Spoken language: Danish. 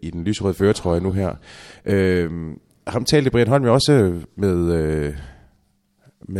i den lyserøde føretrøje nu her. Øh, ham talte Brian Holm jo også med, øh, med,